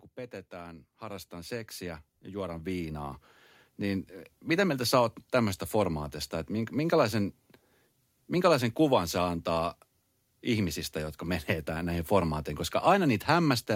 petetään, harrastan seksiä ja juodaan viinaa. Niin eh, mitä mieltä sä oot tämmöistä formaatista, että minkälaisen, minkälaisen kuvan se antaa ihmisistä, jotka menetään näihin formaateihin, koska aina niitä hämmästellään.